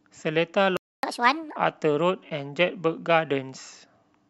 Seletar Lodge One Arthur Road and Jedburgh Gardens